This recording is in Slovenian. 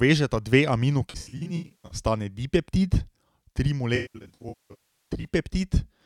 povežeta dve aminokislini, nastane dipeptid, tri molekule tvorijo tripeptid,